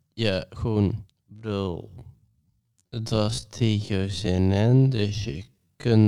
je gewoon, bedoel, het was tegen zin in, dus je kunt